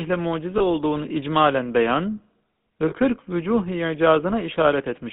mucize olduğunu icmalen beyan ve 40 vücuh-i icazına işaret etmişim.''